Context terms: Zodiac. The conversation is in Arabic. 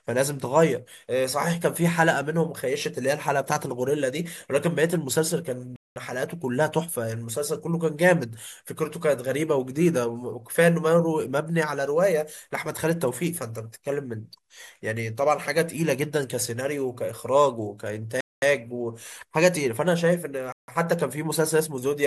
فلازم تغير آه، صحيح كان في حلقه منهم خيشت اللي هي الحلقه بتاعت الغوريلا دي ولكن بقيه المسلسل كان حلقاته كلها تحفه المسلسل كله كان جامد فكرته كانت غريبه وجديده وكفايه انه مبني على روايه لاحمد خالد توفيق فانت بتتكلم من يعني طبعا حاجه تقيله جدا كسيناريو وكاخراج وكانتاج وحاجه تقيله فانا شايف ان حتى كان في مسلسل اسمه زودياك